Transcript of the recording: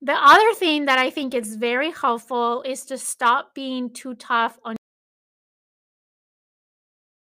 The other thing that I think is very helpful is to stop being too tough on We